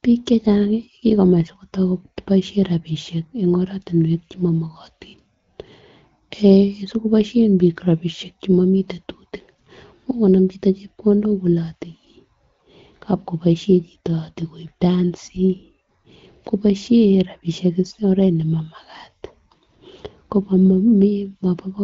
Bik chechang ko kikomach sikoto koboishen rabishek en oratunwek chemomokotin eeh sikoboishen bik rabishek chemomii tetutik much konam chito chepkondok kole ati kab koboishen chito kwakoib dancy kwokoboshen en oret nemakat komobo